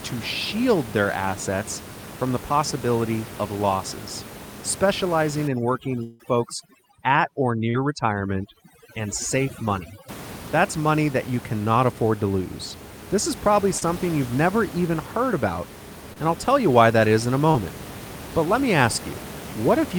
to shield their assets from the possibility of losses, specializing in working folks at or near retirement and safe money that's money that you cannot afford to lose. This is probably something you've never even heard about, and I'll tell you why that is in a moment. But let me ask you what if